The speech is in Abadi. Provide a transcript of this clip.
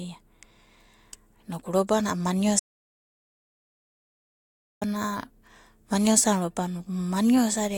inoku robana a'ana maniosa Robana maniosana robanana inoku maniosada